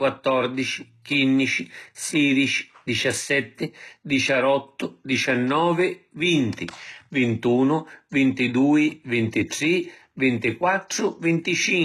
quattordici, chinnici, sidici, diciassetti, diciarottu, diciannovi, vinti, vintunu, vintidui, vintitri, vintiquattru, vinticincu,